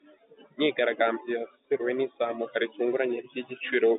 Imyigaragambyo yaseruwe n'izamuka ritunguranye ry'igiciro